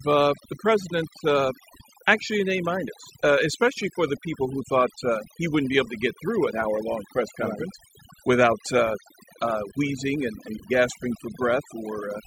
uh, the president uh, actually an A minus, uh, especially for the people who thought uh, he wouldn't be able to get through an hour long press conference right. without uh, uh, wheezing and, and, gasping for breath or